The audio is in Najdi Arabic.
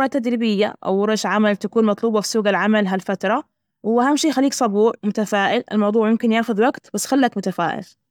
تدريبية أو ورش عمل تكون مطلوبة في سوق العمل هالفترة، وأهم شي خليك صبور، متفائل، الموضوع يمكن ياخد وقت بس خليك متفائل.